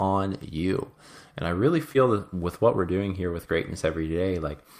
on you. And I really feel that with what we're doing here with greatness every day, like